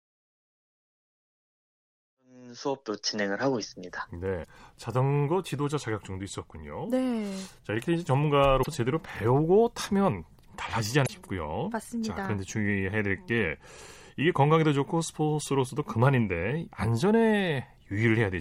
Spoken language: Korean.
좀 덜 아프게 탈 수 있는지 이런 수업도 진행을 하고 있습니다. 네. 자전거 지도자 자격증도 있었군요. 네. 자, 이렇게 이제 전문가로부터 제대로 배우고 타면 달라지지 싶고요. 맞습니다. 자, 그런데 주의해야 될게 이게 건강에도 좋고 스포츠로서도 그만인데 안전에 유의를 해야